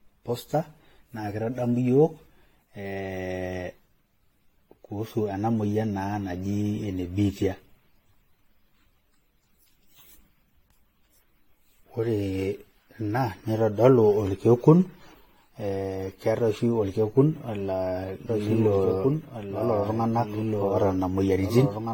poster, naake itadamu iyiok ee kuhusu ena moyian naa naaji ene biitia. Ore ena nitodolu orkekun, ee keetai oshi orkekun lilo lo lelo tung'anak oota nena moyiaritin